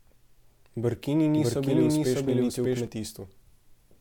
Brkini niso bili uspešni niti v kmetijstvu.